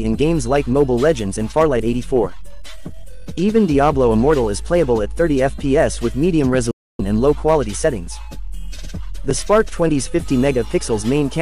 in games like Mobile Legends and Farlight 84. Even Diablo Immortal is playable at 30fps with medium resolution and low-quality settings. The Spark 20's 50 megapixels main